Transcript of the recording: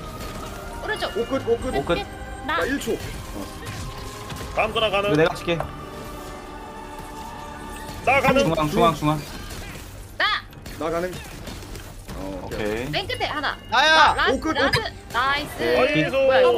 오른쪽. 5끝 5끝. 5끝 나. 나 1초. 다음 거나 가는. 내가 칠게 나 가는. 중앙 중앙 음. 중앙 나! 나 가능. 어, 오케이. 맨 끝에 하나. 나야! 오끝, 오끝. 나이스. 어이. 예, 뭐야,